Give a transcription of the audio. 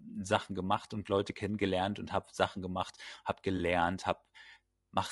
Sachen gemacht und Leute kennengelernt und habe Sachen gemacht, habe gelernt, habe mach